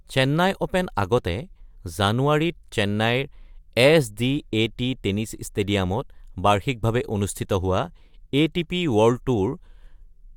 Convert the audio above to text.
Chennai open আগতে জানুৱাৰীত চেন্নাইৰ এছ.ডি.এ.টি টেনিছ ষ্টেডিয়ামত বাৰ্ষিক ভাৱে অনুষ্ঠিত হোৱা এ.টি.পি ৱৰ্ল্ড টুৰ